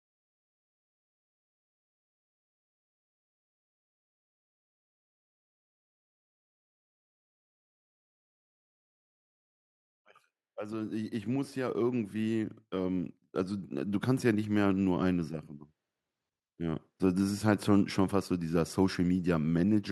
Also ich, ich muss ja irgendwie, ähm, also du kannst ja nicht mehr nur eine Sache Ja, so, das ist halt schon, schon fast so dieser Social Media Manager,